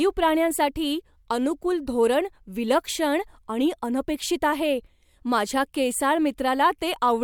प्राण्यांसाठी अनुकूल धोरण विलक्षण आणि अनपेक्षित आहे माझ्या केसाळ मित्राला ते